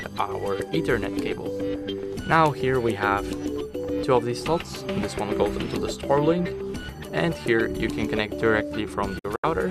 our ethernet cable. Now here we have two of these slots, this one goes into the Starlink and here you can connect directly from your router.